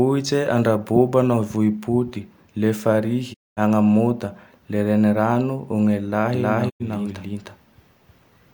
Andraboba nao Ivohipoty. Le farihy: Agnamota. Le regniragno: Ognelahy na Ilinta.